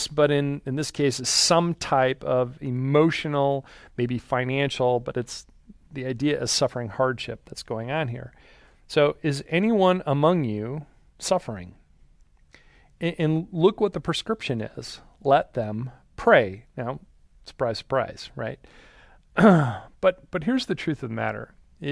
but in, in this case, it's some type of emotional, maybe financial, but it's the idea is suffering hardship that's going on here. So, is anyone among you suffering? and, look what the prescription is. Let them pray. Now, surprise, surprise, right? but but here's the truth of the matter.